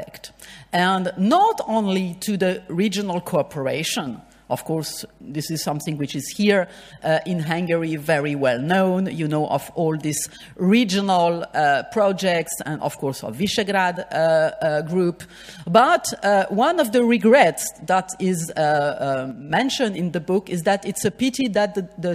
aspect and not only to the regional cooperation of course, this is something which is here uh, in Hungary very well known, you know, of all these regional uh, projects and of course of Visegrad uh, uh group. But uh, one of the regrets that is uh, mentioned in the book is that it's a pity that the, the,